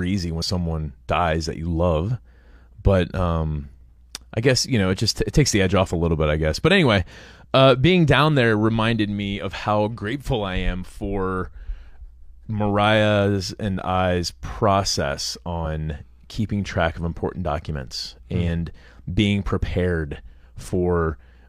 easy when someone dies that you love, but um, I guess you know it just it takes the edge off a little bit, I guess. But anyway, uh, being down there reminded me of how grateful I am for Mariah's and I's process on keeping track of important documents mm. and being prepared for